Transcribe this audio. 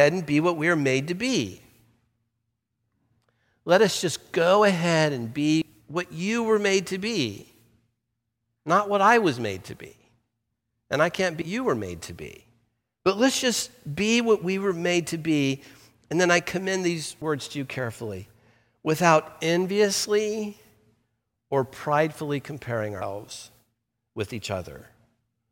and be what we are made to be. Let us just go ahead and be what you were made to be, not what I was made to be. And I can't be you were made to be. But let's just be what we were made to be and then I commend these words to you carefully without enviously or pridefully comparing ourselves with each other